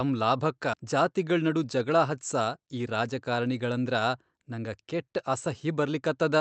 ತಮ್ ಲಾಭಕ್ಕ ಜಾತಿಗಳ್ ನಡು ಜಗಳಾ ಹಚ್ಚಸ ಈ ರಾಜಕಾರ್ಣಿಗಳಂದ್ರ ನಂಗ ಕೆಟ್ಟ ಅಸಹ್ಯ್ ಬರ್ಲಿಕತ್ತದ.